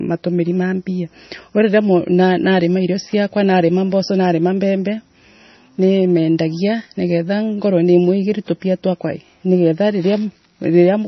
matumiri ma mbia narima iria ciakwa narima mboco, narima mbembe niimendagia nigetha ngorwe. Nimuigiru tupia twakwa nigetha riria riria